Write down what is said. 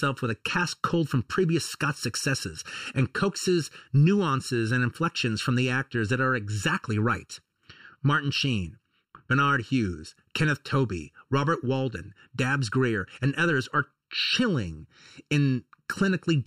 with a cast cold from previous Scott successes and coaxes nuances and inflections from the actors that are exactly right. Martin Sheen, Barnard Hughes, Kenneth Tobey, Robert Walden, Dabbs Greer, and others are chilling in clinically